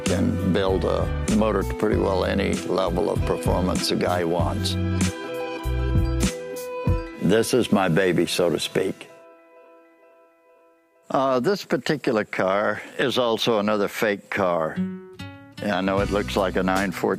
can build a motor to pretty well any level of performance a guy wants. This is my baby, so to speak. Uh, this particular car is also another fake car. I know it looks like a 914,